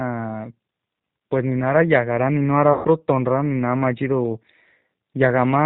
pues ni náharah yáhgarah nin náhra frutonraa nin náha madxíduhu yáhga